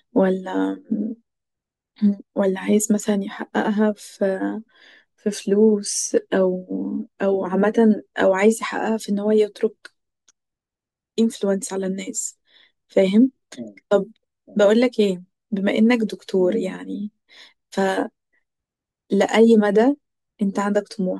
ولا مم. ولا عايز مثلا يحققها في في فلوس او او عامة او عايز يحققها في ان هو يترك انفلونس على الناس فاهم طب بقول لك ايه بما انك دكتور يعني فلأي مدى انت عندك طموح